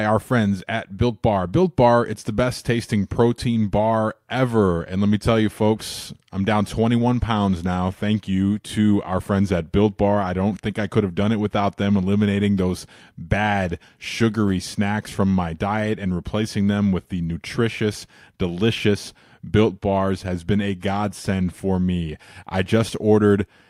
our friends at Built Bar. Built Bar, it's the best tasting protein bar ever. And let me tell you, folks, I'm down 21 pounds now. Thank you to our friends at Built Bar. I don't think I could have done it without them, eliminating those bad sugary snacks from my diet and replacing them with the nutritious, delicious Built Bars has been a godsend for me. I just ordered